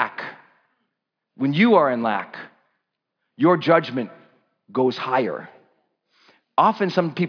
lack, when you are in lack, your judgment goes higher. Often, some